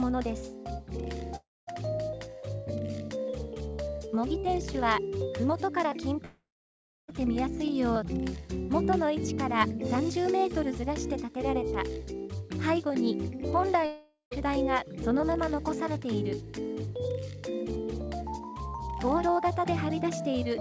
ものです。模擬天守は、麓から錦て見やすいよう、元の位置から30メートルずらして建てられた。背後に本来守台がそのまま残されている。灯籠型で張り出している